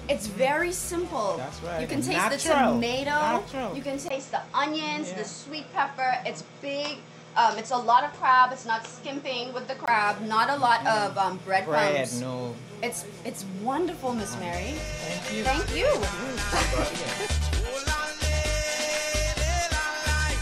It's very simple. That's right. You can taste Natural. the tomato. Natural. You can taste the onions, yeah. the sweet pepper. It's big. Um, it's a lot of crab. It's not skimping with the crab. Not a lot of um, crumbs. Bread, no. It's it's wonderful, Miss Mary. Thank you. Thank you. Thank you.